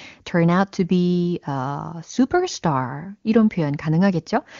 turn out to be a superstar 이런 표현 가능하겠죠?